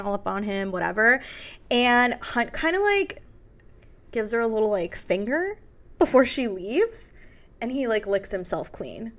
all up on him, whatever. And Hunt kind of like gives her a little like finger before she leaves. And he like licks himself clean.